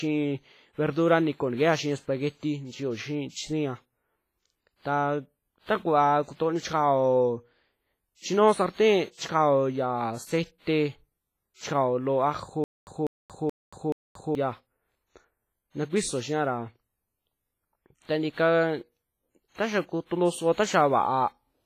xii verdura ni koo nikejea xii espagueti nichiyosiia, ta takuva kutoni chikao, chinuuo sarten chikao ya aceite chikao loo ajo na kuisoo xiaa ra, tantii ikaa taxaa kotontoso taa xaa vaa